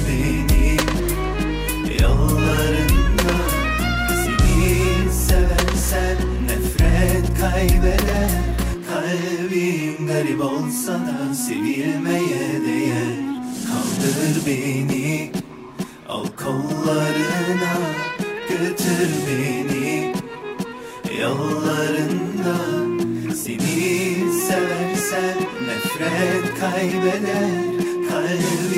garip olsa da sevilmeye değer Kaldır beni al kollarına Götür beni yollarında Seni seversen nefret kaybeder Kalbim